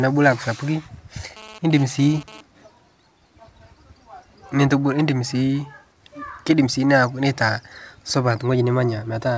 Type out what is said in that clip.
tenebulu aaku sapukin, idim sii , kidim sii nitaa supat ngueji nimanya metaa